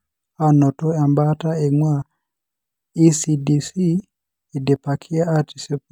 aanoto embaata eing'ua eCDC eidipaki aatisipu